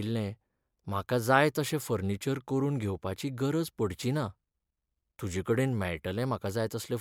दिशिल्लें म्हाका जाय तशें फर्निचर करून घेवपाची गरज पडचिना. तुजेकडेन मेळटलें म्हाका जाय तसलें